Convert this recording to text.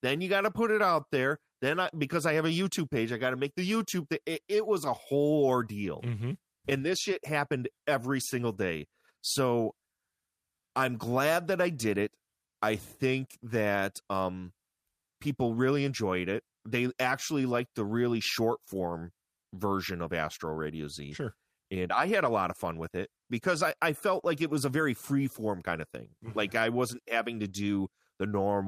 then you got to put it out there. Then, I, because I have a YouTube page, I got to make the YouTube. Th- it, it was a whole ordeal. Mm-hmm. And this shit happened every single day. So I'm glad that I did it. I think that um, people really enjoyed it. They actually liked the really short form version of Astro Radio Z. Sure. And I had a lot of fun with it because I, I felt like it was a very free form kind of thing. Mm-hmm. like I wasn't having to do the normal